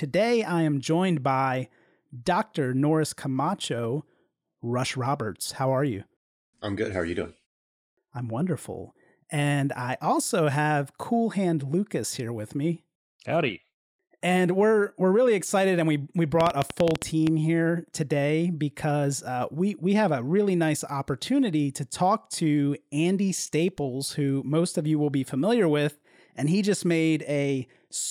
today I am joined by Dr. Norris Camacho, Rush Roberts. How are you? I'm good. How are you doing? I'm wonderful. And I also have Cool Hand Lucas here with me. Howdy and we're we're really excited, and we we brought a full team here today because uh, we we have a really nice opportunity to talk to Andy Staples, who most of you will be familiar with, and he just made a